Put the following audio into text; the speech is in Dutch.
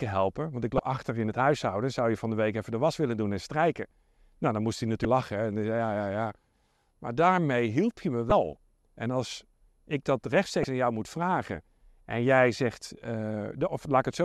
helpen, want ik achter in het huishouden. Zou je van de week even de was willen doen en strijken? Nou, dan moest hij natuurlijk lachen. en zei, ja, ja, ja. Maar daarmee hielp je me wel. En als ik dat rechtstreeks aan jou moet vragen en jij zegt, eh, of laat ik het zo